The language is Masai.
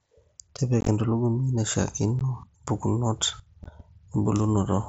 tipika entulugumi naishiaakino empukunot embulunoto